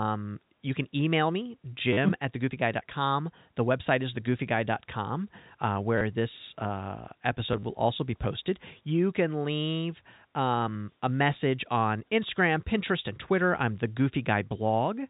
um you can email me, jim mm-hmm. at thegoofyguy.com. The website is thegoofyguy.com, uh, where this uh, episode will also be posted. You can leave um, a message on Instagram, Pinterest, and Twitter. I'm the Goofy Guy blog